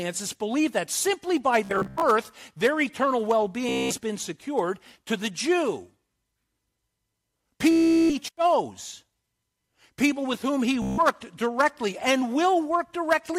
believe that simply by their birth, their eternal well being been secured to the Jew. People he chose, people with whom he worked directly and will work directly